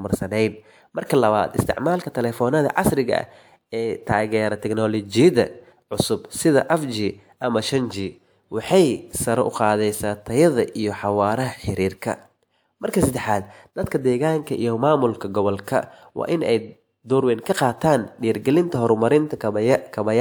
horumarsanayn. Marka labaad, isticmaalka taleefannada casriga ah ee taageera tiknoolajiyadda cusub sida af jee ama shan jee, waxay sare u qaadaysaa tayada iyo xawaaraha xiriirka. Marka saddexaad, dadka deegaanka iyo maamulka gobolka waa in ay door weyn ka qaataan dhiirrigelinta horumarinta